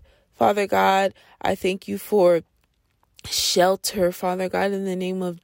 Father God, I thank you for shelter, Father God, in the name of